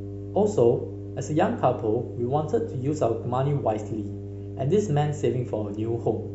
also as a young couple we wanted to use our money wisely and this meant saving for our new home